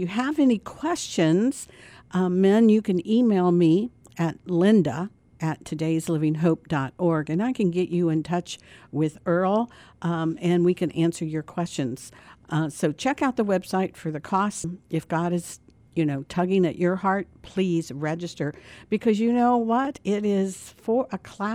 you have any questions, um, men, you can email me at linda at todayslivinghope.org, and I can get you in touch with Earl um, and we can answer your questions. Uh, so check out the website for the cost um, if God is, you know, tugging at your heart, please register because you know what? It is for a class